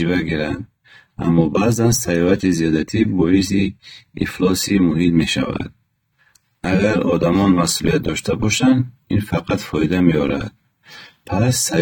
гиранд. Аммо баъзан саёҳати зиёдатӣ боиси ифлоси муҳит мешавад. Агар одамон масъулият дошта бошанд, ин фақат фоида меорад. Пас,